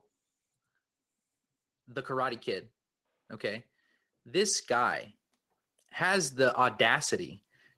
The Karate Kid. Okay. This guy has the audacity